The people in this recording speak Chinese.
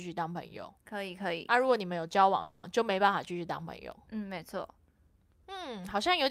续当朋友。可以可以。啊，如果你们有交往，就没办法继续当朋友。嗯，没错。嗯，好像有